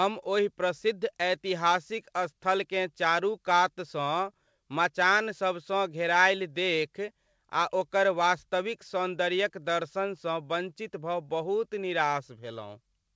हम ओहि प्रसिद्ध ऐतिहासिक स्थलकेँ चारूकातसँ मचान सबसँ घेरायल देखि आ ओकर वास्तविक सौन्दर्यक दर्शनसँ वंचित भऽ बहुत निराश भेलहुँ।